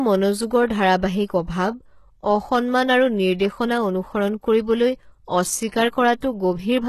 মনোযোগৰ ধাৰাবাহিক অভাৱ, অসন্মান আৰু নিৰ্দেশনা অনুসৰণ কৰিবলৈ অস্বীকাৰ কৰাটো গভীৰভাৱে